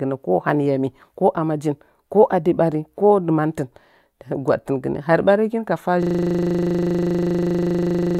ginə ko hanayani ko anya jin ko adi ɓari ko dʊnabtɨn gwadtingɨnə hari ɓari hɨkin ka fa amma